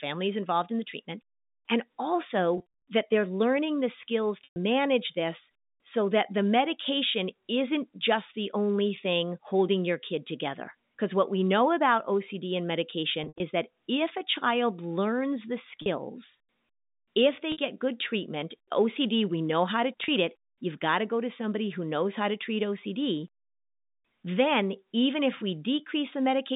family is involved in the treatment. And also that they're learning the skills to manage this so that the medication isn't just the only thing holding your kid together. Because what we know about OCD and medication is that if a child learns the skills, if they get good treatment, OCD, we know how to treat it. You've got to go to somebody who knows how to treat OCD. Then, even if we decrease the medication